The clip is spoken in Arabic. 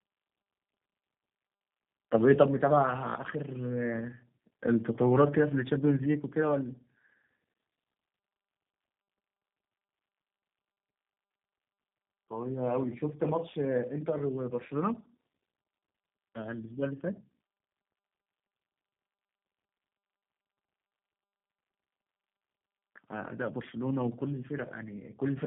طب ايه طب متابع اخر آه، التطورات كده في الشامبيونز ليج وكده ولا؟ قوية أوي شفت ماتش آه، انتر وبرشلونة آه، الأسبوع اللي فات آه، أداء برشلونة وكل الفرق يعني كل الفرق